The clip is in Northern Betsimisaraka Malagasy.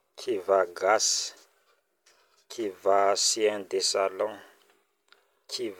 kiva gasy, kiva chien de sallon, kiva